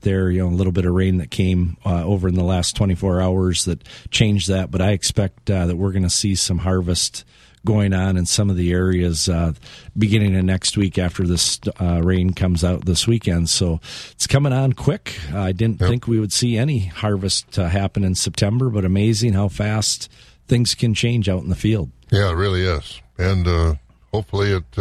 there you know a little bit of rain that came uh, over in the last 24 hours that changed that but i expect uh, that we're going to see some harvest going on in some of the areas uh, beginning of next week after this uh, rain comes out this weekend. So it's coming on quick. I didn't yep. think we would see any harvest uh, happen in September, but amazing how fast things can change out in the field. Yeah, it really is and uh, hopefully it